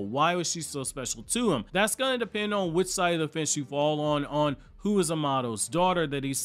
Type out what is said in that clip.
why was she so special to him? That's going to depend on which side of the fence you fall on, on who is Amado's daughter that he